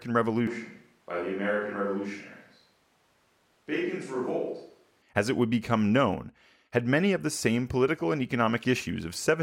Revolution by the American revolutionaries. Bacon's revolt, as it would become known, had many of the same political and economic issues of